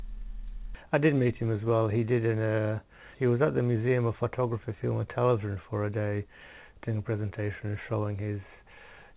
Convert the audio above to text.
I did meet him as well. He did a uh, he was at the Museum of Photography, Film and Television for a day, doing a presentation showing his